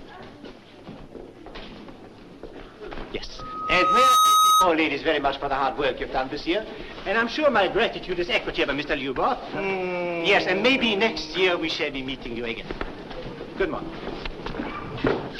Yes. And may I thank you four ladies very much for the hard work you've done this year. And I'm sure my gratitude is equitable, Mr. Ljubov. Mm. Yes, and maybe next year we shall be meeting you again. Good morning.